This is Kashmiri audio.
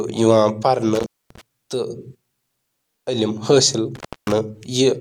فراہم کرنہٕ خاطرٕ